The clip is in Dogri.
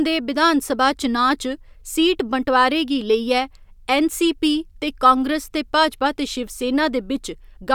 दे विधान सभा चुनांऽ च सीट बंटवारे गी लेइयै ऐन्न. सी. पी. ते कांग्रेस ते भाजपा ते शिवसेना दे बिच्च